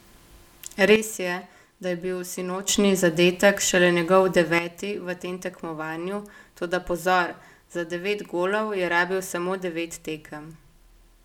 Res je, da je bil sinočnji zadetek šele njegov deveti v tem tekmovanju, toda pozor, za devet golov je rabil samo devet tekem!